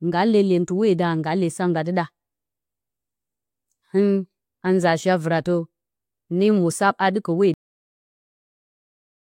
nggaa lee lyentɨ hwodarǝ. nggaa lee sa ngga dɨ ɗa. Hɨn a nza shi a vɨratǝ, hɨne mwo sa ɓa ɗɨkǝ hwode